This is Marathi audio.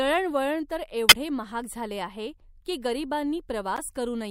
दळणवळण तर एवढे महाग झाले आहे की, गरीबांनी प्रवास करु